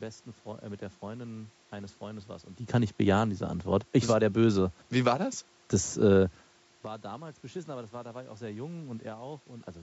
besten Freund, äh, mit der Freundin eines Freundes was? Und die kann ich bejahen, diese Antwort. Ich war der Böse. Wie war das? Das, äh, war damals beschissen, aber das war, da war ich auch sehr jung und er auch und also